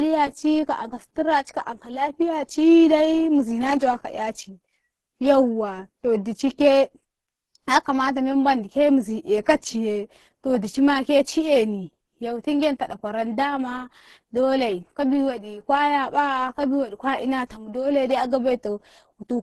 kwalliayaci ka anka sitiraci ka anka lafiyaci dai mizi nanjawaka 'yaci yawwato dicike kamatikau memmandike mizi ekaciye to dicimake ci eni yau tinagenta ɗakwaran dama dolai ka biwadi kwa yaƃa ka biwadi kwa ina tam dole a gabaita utu